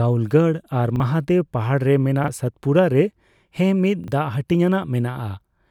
ᱜᱟᱣᱞᱜᱚᱲ ᱟᱨ ᱢᱚᱦᱟᱫᱮᱣ ᱯᱟᱦᱟᱲ ᱨᱮ ᱢᱮᱱᱟᱜ ᱥᱟᱛᱯᱩᱨᱟ ᱨᱮ ᱦᱮᱸ ᱢᱤᱫ, ᱫᱟᱜᱽᱦᱟᱹᱴᱤᱧᱟᱜ ᱢᱮᱱᱟᱜᱼᱟ